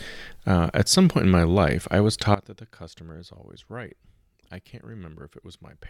Uh, at some point in my life, I was taught that the customer is always right. I can't remember if it was my